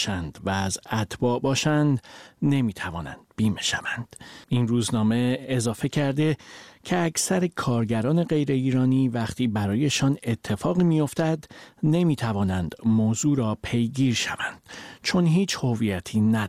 نباشند و از اتباع باشند نمی توانند بیمه شوند این روزنامه اضافه کرده که اکثر کارگران غیر ایرانی وقتی برایشان می افتد، نمی توانند موضوع را پیگیر شوند چون هیچ هویتی